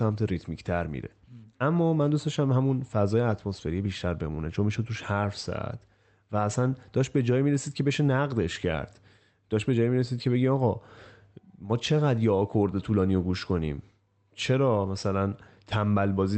سمت ریتمیک تر میره اما من دوست داشتم همون فضای اتمسفری بیشتر بمونه چون میشه توش حرف زد و اصلا داشت به جایی میرسید که بشه نقدش کرد داشت به جایی میرسید که بگی آقا ما چقدر یا آکورد طولانی رو گوش کنیم چرا مثلا تنبل بازی